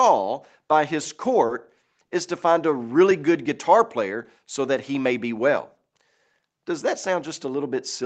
Saul by his court is to find a really good guitar player so that he may be well. Does that sound just a little bit